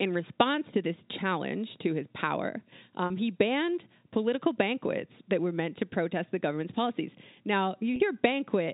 in response to this challenge to his power, um, he banned political banquets that were meant to protest the government's policies. Now, you hear banquet